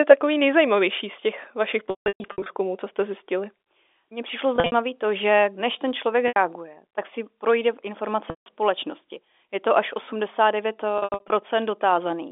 takový nejzajímavější z těch vašich posledních průzkumů, co jste zjistili? Mně přišlo zajímavé to, že než ten člověk reaguje, tak si projde informace společnosti. Je to až 89% dotázaných.